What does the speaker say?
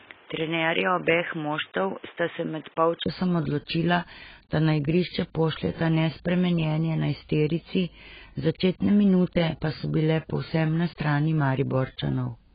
Trenerja obeh moštev sta se med polčasom odločila, da na igrišče pošljeta nespremenjeni enajsterici, začetne minute pa so bile povsem na strani Mariborčanov.